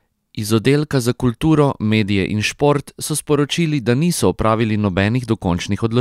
Iz oddelka za kulturo, medije in šport so sporočili, da niso opravili nobenih dokončnih